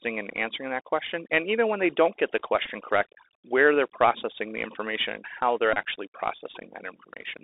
using in answering that question. And even when they don't get the question correct, where they're processing the information and how they're actually processing that information.